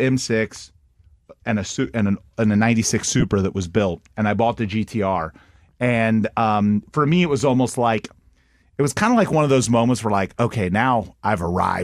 M6 and a and and a 96 Supra that was built and I bought the GTR and um, for me it was almost like it was kind of like one of those moments where like okay now I've arrived